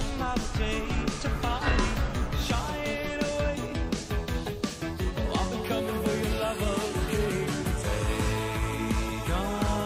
say